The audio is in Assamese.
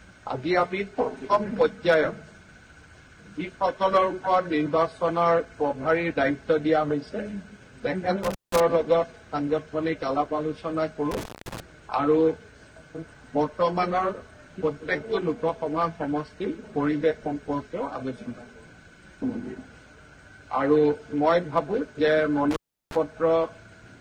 আজি আমি প্ৰথম পৰ্যায়ত যিসকলৰ ওপৰত নিৰ্বাচনৰ প্ৰভাৰীৰ দায়িত্ব দিয়া হৈছে তেখেতসকলৰ লগত সাংগঠনিক আলাপ আলোচনা কৰো আৰু বৰ্তমানৰ প্ৰত্যেকটো লোকসভা সমষ্টিৰ পৰিৱেশ সম্পৰ্কেও আলোচনা আৰু মই ভাবো যে মনোনয়ন পত্ৰ